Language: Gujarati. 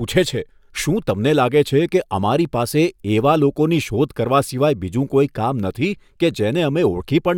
પૂછે છે, શું તમને લાગે છે કે અમારી પાસે એવા લોકોની શોધ કરવા સિવાય બીજું કોઈ કામ નથી કે જેને અમે ઓળખી પણ